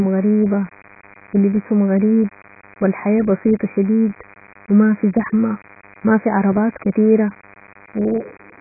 غريبة ولبسهم غريب والحياة بسيطة شديد وما في زحمة ما في عربات كتيرة